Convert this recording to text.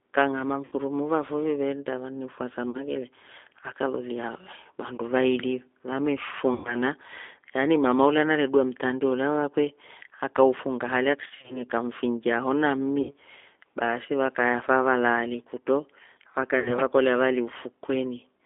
Kang'ama mfuru umu vafufi veennda vannefua samaki le vakalolya vandu vaili vamefungana yani mama ulya naledua mtandio ulya wakwe akaufunga alya ksini kamfinjia oh na mmi baasi vakaefa valaali kutro vakanevakolya vali ufukweni